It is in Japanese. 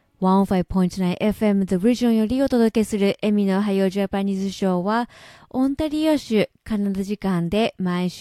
?105.9FM The Region よりお届けするエミのおはようジャパニーズショーは、オンタリオ州カナダ時間で毎